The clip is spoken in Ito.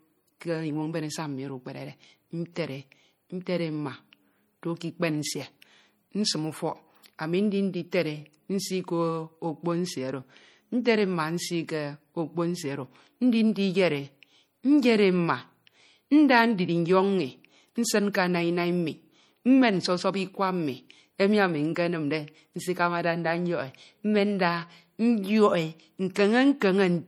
ke inwon̄ mben esa mmi oro nted e, nted e mma do ke ikpen nsie, nsim ufọk ami ndited e nsi ke okpo nsie oro. Nted e mma nsi ke okpo nsie oro, ndi ndiyed e, nyed e mma nda ndidinyọk mmi nsin ke nainai mmi mmen nsọsọp ikwa mmi emi ami nkenimde nsikamade nda nyọk e, nyọk mmen nda nyọk e nkeñe nkeñe nte.